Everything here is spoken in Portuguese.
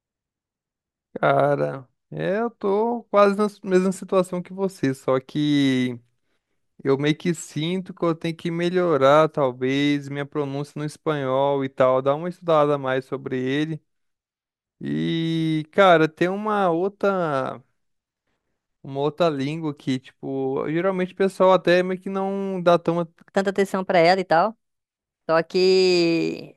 Cara, é, eu tô quase na mesma situação que você, só que eu meio que sinto que eu tenho que melhorar, talvez, minha pronúncia no espanhol e tal, dar uma estudada a mais sobre ele. E, cara, tem uma outra, uma outra língua que, tipo, geralmente o pessoal até meio que não dá tão, tanta atenção pra ela e tal. Só que